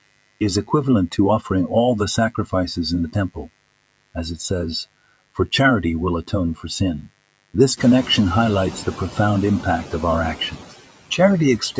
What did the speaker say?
is equivalent to offering all the sacrifices in the temple, as it says, for charity will atone for sin. This connection highlights the profound impact of our actions. Charity extends